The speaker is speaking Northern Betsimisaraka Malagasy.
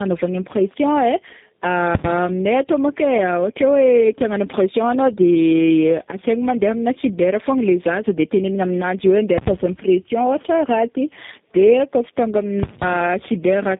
fagnanaovagna impression ai aminay atoy manko ai ôhatra hoe tia hagnano impression anao de asaina mandeha aminà cyber fogna le zaza de tenenigna aminanjy hoe 'ndeha ataova impression ôhatra raha ity de kaofa tonga aminà cyber